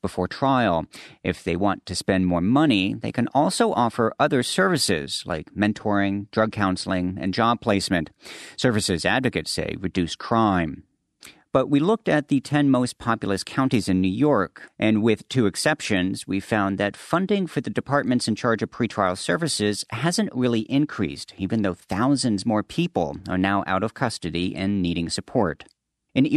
before trial. If they want to spend more money, they can also offer other services like mentoring, drug counseling, and job placement. Services advocates say reduce crime. But we looked at the 10 most populous counties in New York, and with two exceptions, we found that funding for the departments in charge of pretrial services hasn't really increased, even though thousands more people are now out of custody and needing support. In